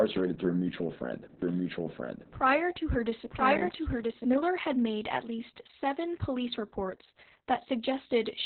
incarcerated through a mutual friend. Prior to her disappearance, Miller had made at least seven police reports that suggested